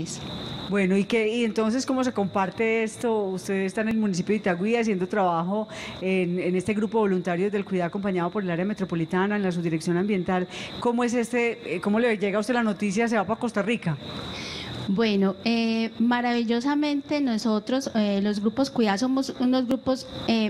Bueno, ¿y, y entonces cómo se comparte esto? Ustedes están en el municipio de Itagüí haciendo trabajo en, este grupo de voluntarios del cuidado acompañado por el área metropolitana, en la subdirección ambiental. ¿Cómo es este, eh, cómo le llega a usted la noticia, se va para Costa Rica? Bueno, eh, maravillosamente nosotros, eh, los grupos CUIDA, somos unos grupos eh,